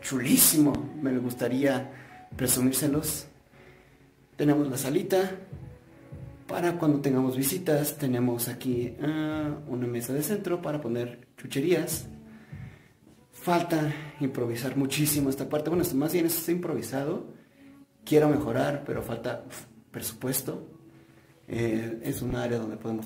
chulísimo. Me gustaría presumírselos. Tenemos la salita para cuando tengamos visitas. Tenemos aquí ah, una mesa de centro para poner chucherías falta improvisar muchísimo esta parte. Bueno, más bien está improvisado, quiero mejorar, pero falta presupuesto. Eh, es un área donde podemos